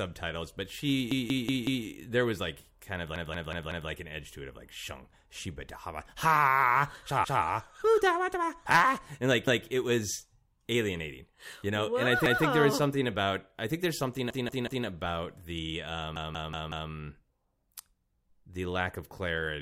subtitles, but she there was like kind of like an edge to it of like shung shiba ha ha ha and like it was alienating you know Whoa. and i think there is something about i think there's something about the um the lack of